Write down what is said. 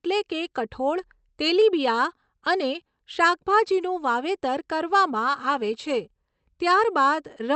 એટલે કે કઠોળ, તેલીબિયાં અને શાકભાજીનું વાવેતર કરવામાં આવે છે, ત્યારબાદ